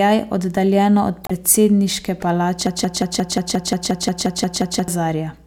oddaljeno od predsedniške palače bazarja.